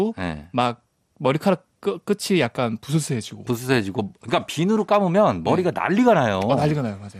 예. 막 머리카락 끝, 끝이 약간 부스스해지고 부스스해지고 그러니까 비누로 감으면 머리가 네. 난리가 나요. 어, 난리가 나요. 맞아요.